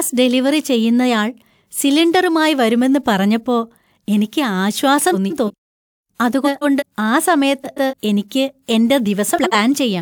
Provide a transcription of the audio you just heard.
Delivery ചെയ്യുന്നയാൾ സിലിണ്ടറുമായി വരുമെന്ന് പറഞ്ഞപ്പോ എനിക്ക് ആശ്വാസം തോന്നി, അതുകൊണ്ട് ആ സമയത്ത് എനിക്ക് എന്‍റെ ദിവസം പ്ലാൻ ചെയ്യാം.